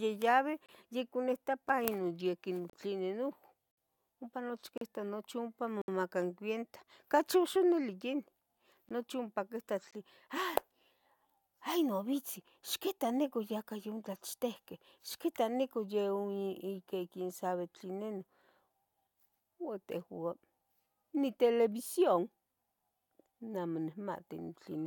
yayabeh yaconita pa inon yequi tlenih nuhu ompa nochi quitah nochi ompa quimomacah cuenta ocachi oxoyinilinih nochi opa quita tle ¡ha! ¡hay no abitzi! ¡ixquita! nicah yaca ya ontlchtiqueh, ixquita nica youn qui quien sabe tleno inon ua tehua ni televisión, neh amo nimati tlenih